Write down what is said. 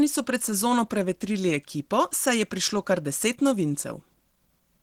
so pred sezono prevetrili ekipo, saj je prišlo kar deset novincev.